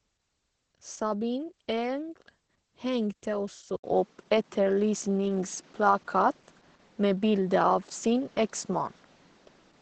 Sabine Engl hengte også opp etterlysningsplakat med bilde av sin eksmann.